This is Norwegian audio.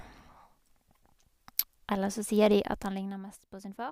Ellers så sier de at han ligner mest på sin far.